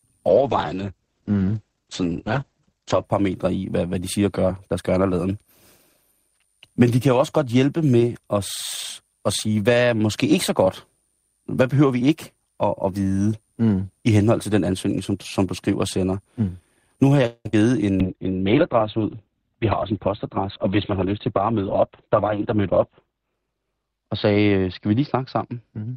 overvejende mm. sådan ja. topparametre i, hvad, hvad de siger og gør, der skal gøre laden. Men vi kan jo også godt hjælpe med at, at sige, hvad er måske ikke så godt? Hvad behøver vi ikke at, at vide mm. i henhold til den ansøgning, som, som du skriver og sender? Mm. Nu har jeg givet en, en mailadresse ud. Vi har også en postadresse, og hvis man har lyst til bare at møde op, der var en, der mødte op og sagde, øh, skal vi lige snakke sammen? Mm-hmm.